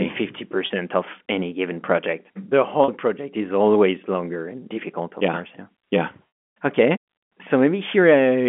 50% of any given project. The whole project is always longer and difficult, of yeah. course. Yeah. Yeah. Okay. So maybe here uh,